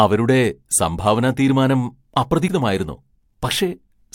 അവരുടെ സംഭാവനാതീരുമാനം അപ്രതീക്ഷിതമായിരുന്നു, പക്ഷേ